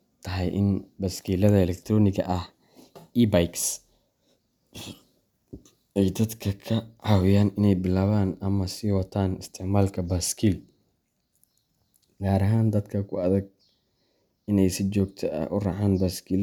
tahay in baaskiillada elektaroonigga ah e-bikes ay dadka ka caawiyaan inay bilaabaan ama sii wataan isticmaalka baaskiil, gaar ahaan dadka ku adag in ay si joogto ah u raacaan baaskiillada